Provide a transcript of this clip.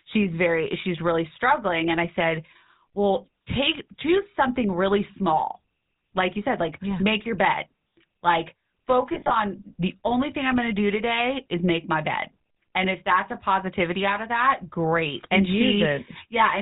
she's very she's really struggling. And I said, well, take choose something really small, like you said, like yeah. make your bed, like focus on the only thing I'm going to do today is make my bed. And if that's a positivity out of that, great. And, she, it. yeah, and